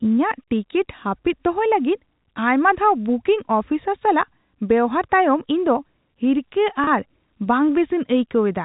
ᱤᱧᱟᱜ ᱴᱤᱠᱤᱴ ᱦᱟᱹᱯᱤᱫ ᱫᱚᱦᱚᱭ ᱞᱟᱹᱜᱤᱫ ᱟᱭᱢᱟ ᱫᱷᱟᱣ ᱵᱩᱠᱤᱝ ᱚᱯᱷᱤᱥᱟᱨ ᱥᱟᱞᱟᱜ ᱵᱮᱣᱦᱟᱨ ᱛᱟᱭᱚᱢ ᱤᱧ ᱫᱚ ᱦᱤᱨᱠᱷᱟᱹ ᱟᱨ ᱵᱟᱝᱵᱮᱥᱤᱧ ᱟᱹᱭᱠᱟᱹᱣ ᱮᱫᱟ